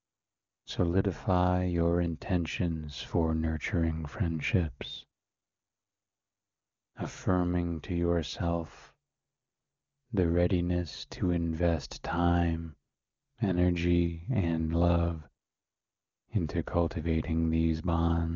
solidify your intentions for nurturing friendships, affirming to yourself the readiness to invest time, energy, and love into cultivating these bonds.